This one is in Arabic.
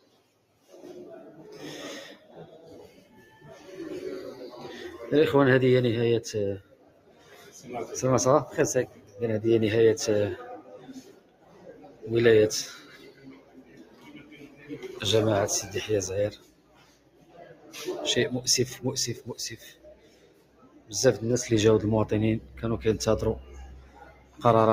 الإخوان هذه هي نهاية سلمى صباح بخير ساك هذه هي نهاية ولاية جماعة سيدي حيا زعير شيء مؤسف مؤسف مؤسف بزاف الناس اللي جاو المواطنين كانوا كينتظروا قرارات